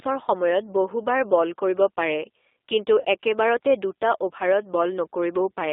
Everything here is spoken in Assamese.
সময়ত বহুবাৰ বল কৰিব পাৰে কিন্তু একেবাৰতে দুটা অ'ভাৰত বল নকৰিবও পাৰে।